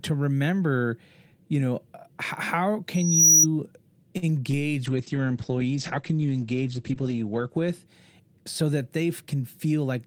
to remember you know, how can you engage with your employees? How can you engage the people that you work with so that they can feel like